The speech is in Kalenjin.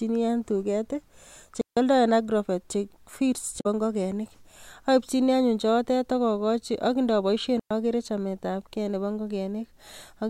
en tuget, che kiadoi en agrovet, feeds ingogenik. Aipchini anyun chetet ak agochi ak ndaboisien agere chametab ke nebo ingogenik.